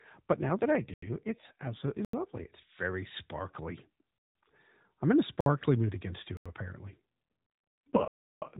But now that I do, it's absolutely lovely. It's very sparkly. I'm in a sparkly mood against you apparently. Well,